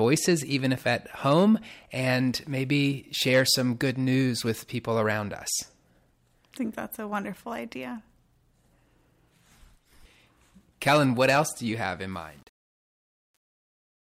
voices, even if at home, and maybe share some good news with people around us. I think that's a wonderful idea. Kellen, what else do you have in mind? Um, I'm just